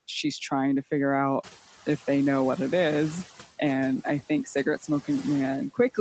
she's trying to figure out if they know what it is. And I think cigarette smoking man